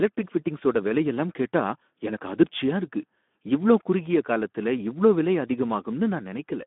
Electric ஃபிட்டிங்ஸோட விலையெல்லாம் கேட்டா எனக்கு அதிர்ச்சியா இருக்கு! இவ்ளோ குறுகிய காலத்துல இவ்ளோ விலை அதிகமாகுன்னு நான் நினைக்கல!